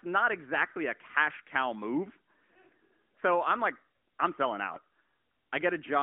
not exactly a cash cow move. So I'm like, I'm selling out. I get a